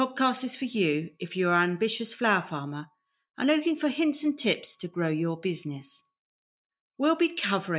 podcast is for you if you are an ambitious flower farmer and looking for hints and tips to grow your business. We'll be covering